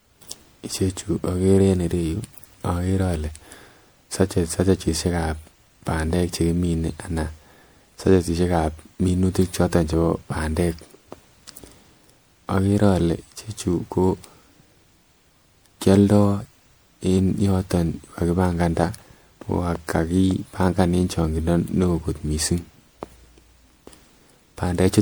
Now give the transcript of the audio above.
Ichechu okere en ireyuu okere ole sachetishek ab pandek chekimine anan sachetishek ab minutik choton chebo pandek. Okere ole chechu ko kioldo en yoton yuu kakipanganda ko kakipangan en changindo neo kot missing, pandek